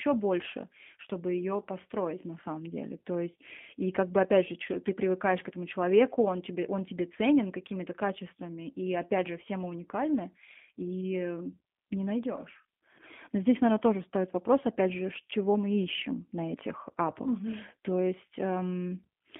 еще больше, чтобы ее построить на самом деле. То есть, и как бы опять же, ты привыкаешь к этому человеку, он тебе, он тебе ценен какими-то качествами, и опять же, все мы уникальны, и не найдешь. Но здесь, наверное, тоже встает вопрос, опять же, чего мы ищем на этих апах. Mm-hmm. То есть... Эм,